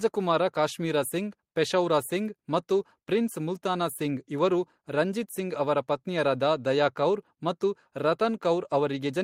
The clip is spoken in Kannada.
ರಾಜಕುಮಾರ ಕಾಶ್ಮೀರ ಸಿಂಗ್, ಪೆಶೌರಾ ಸಿಂಗ್ ಮತ್ತು ಪ್ರಿನ್ಸ್ ಮುಲ್ತಾನಾ ಸಿಂಗ್ ಇವರು ರಂಜಿತ್ ಸಿಂಗ್ ಅವರ ಪತ್ನಿಯರಾದ ದಯಾ ಕೌರ್ ಮತ್ತು ರತನ್ ಕೌರ್ ಅವರಿಗೆ